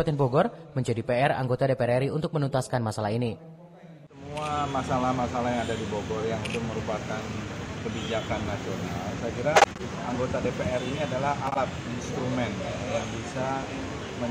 Bogor menjadi PR anggota DPR RI untuk menuntaskan masalah ini masalah-masalah yang ada di Bogor yang itu merupakan kebijakan nasional, saya kira anggota DPR ini adalah alat instrumen yang bisa